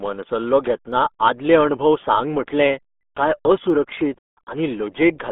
मनसल्लो घेतना आदले अणभव सांग म्हटलें काय असुरक्षित आनी लजेक